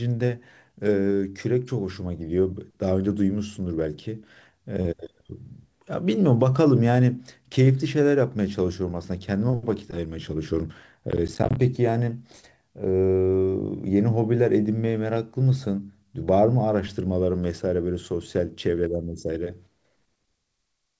haricinde e, kürek çok hoşuma gidiyor. Daha önce duymuşsundur belki. Ya bilmiyorum bakalım yani keyifli şeyler yapmaya çalışıyorum aslında. Kendime vakit ayırmaya çalışıyorum. Ee, sen peki yani e, yeni hobiler edinmeye meraklı mısın? Var mı araştırmaların vesaire böyle sosyal çevreden vesaire?